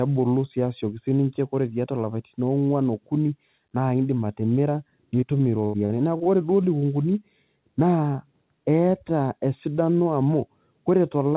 kebulu sinye asioki sininiche ore tiatua lapatin oonguan okuni naa indim atimira nitum iropiyani neaku ore lukunguni naa eeta esidano amu ore tolari